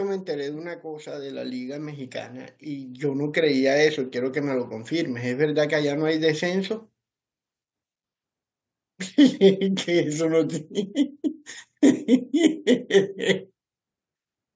me enteré de una cosa de la Liga Mexicana y yo no creía eso, quiero que me lo confirmes. ¿Es verdad que allá no hay descenso? Que eso no tiene...